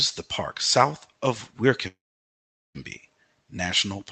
the park south of Werrikimbe National